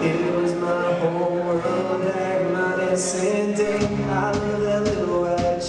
It was my whole world, reminiscent day. I love that little white